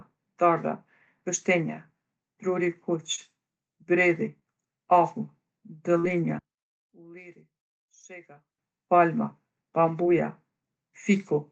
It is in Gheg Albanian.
dardha, gështenja, druri kuq, bredhi, ahu, dëllinja, ulliri, shega, palma, bambuja, fiku.